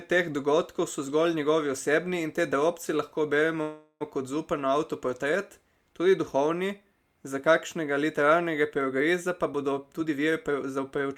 teh dogodkov so zgolj njegovi osebni, in te drobce lahko beremo kot Zupanov avtoportret, tudi duhovni, za kakšnega literarnega perogriza pa bodo tudi vir za